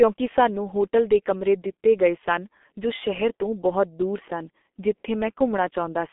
ਕਿਉਂਕਿ ਸਾਨੂੰ ਹੋਟਲ ਦੇ ਕਮਰੇ ਦਿੱਤੇ ਗਏ ਸਨ ਜੋ ਸ਼ਹਿਰ ਤੋਂ ਬਹੁਤ ਦੂਰ ਸਨ ਜਿੱਥੇ ਮੈਂ ਘੁੰਮਣਾ ਚਾਹੁੰਦਾ